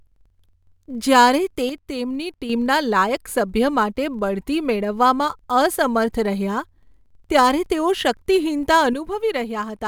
જ્યારે તે તેમની ટીમના લાયક સભ્ય માટે બઢતી મેળવવામાં અસમર્થ રહ્યાં, ત્યારે તેઓ શક્તિહીનતા અનુભવી રહ્યા હતા.